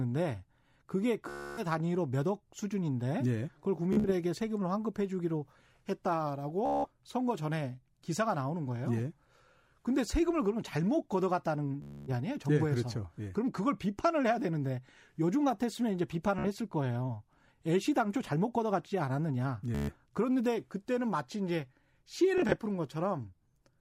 했는데 그게 그때 단위로 몇 억 수준인데 예. 그걸 국민들에게 세금을 환급해 주기로 했다라고 선거 전에 기사가 나오는 거예요. 예. 근데 세금을 그러면 잘못 걷어갔다는 아니에요? 정부에서. 예, 그렇죠. 예. 그럼 그걸 비판을 해야 되는데 요즘 같았으면 이제 비판을 했을 거예요. 애시당초 잘못 걷어갔지 않았느냐. 예. 그런데 그때는 마치 이제 시혜를 베푸는 것처럼